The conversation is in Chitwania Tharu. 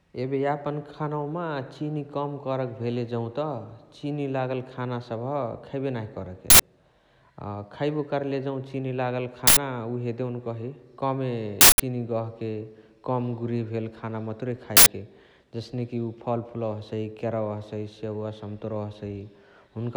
एबे यापन खनवमा चिनी कम करके भेले जौत चिनी लागल खाना सबह खैबे नाही करके । अ खैबो कर्ले जौ चिनी लागल खाने उहे देउन कही कमे चिनी गहके, कम गुरिह भेल खाने मचर खाएके । जस्नेकी फलफुलवा हसइ, केरवा हसइ, सेउवा सम्तोरवा हसइ ।